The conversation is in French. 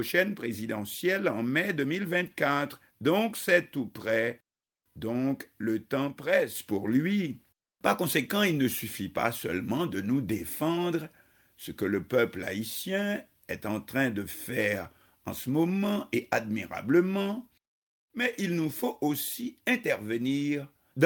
prochaines présidentielles en mai 2024. Donc c'est tout près. Donc le temps presse pour lui. Par conséquent, il ne suffit pas seulement de nous défendre ce que le peuple haïtien est en train de faire en ce moment et admirablement, mais il nous faut aussi intervenir dans